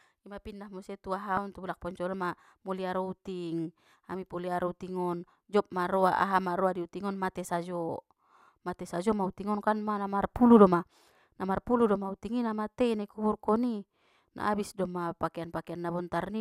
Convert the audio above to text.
ima pindah muse tu ahaon tu bulak poncor on ma muliaro uting, ami puliaro utingon job maroa ahama roa di utingon mate sajo, mate sajoma kan utingon kan mana mar pulu! Doma, na marpulu doma utingi na matei ningku naikuburkon i, na abis doma pakean pakean nabontar